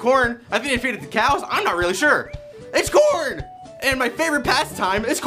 corn. I think they feed it to cows. I'm not really sure. It's corn. And my favorite pastime is